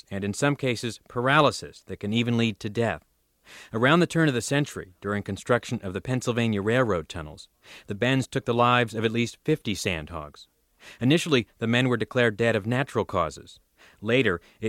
and in some cases, paralysis that can even lead to death. Around the turn of the century, during construction of the Pennsylvania Railroad tunnels, the bends took the lives of at least 50 sandhogs. Initially, the men were declared dead of natural causes. Later, it